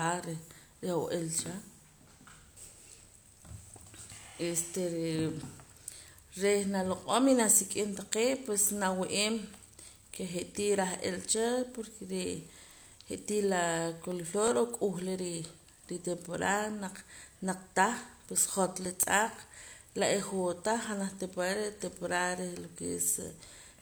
reh reh n'oo ilacha este ree' reh naloq'om y nasik'im taqee' pues nawe'eem ke je'tii rah ilcha porque re' je'tii la coliflor n'oo k'uhla rii ritemporada naq naq tah pues jot la tz'aaq la ejoota janaj temporada re' temporada re' lo ke es